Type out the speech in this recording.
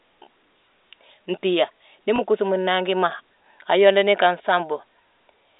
ntiae ne mo kuso mo nangima a yondene ka nsambo